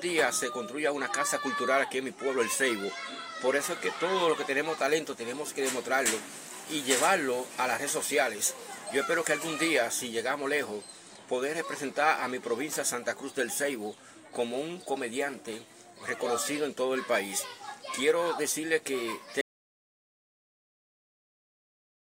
día se construya una casa cultural aquí en mi pueblo, el Ceibo. Por eso es que todo lo que tenemos talento tenemos que demostrarlo y llevarlo a las redes sociales. Yo espero que algún día, si llegamos lejos, poder representar a mi provincia Santa Cruz del Ceibo como un comediante reconocido en todo el país. Quiero decirle que tengo famoso,